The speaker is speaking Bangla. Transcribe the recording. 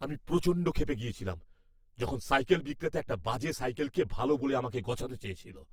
আমি প্রচণ্ড ক্ষেপে গিয়েছিলাম যখন সাইকেল বিক্রেতা একটা বাজে সাইকেলকে ভালো বলে আমাকে গছাতে চাইছিল।